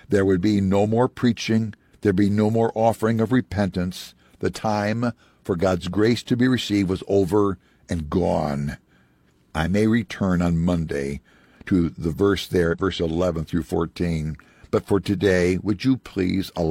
There would be no more preaching, there'd be no more offering of repentance. The time for God's grace to be received was over and gone. I may return on Monday to the verse there at verse 11 through 14, but for today, would you please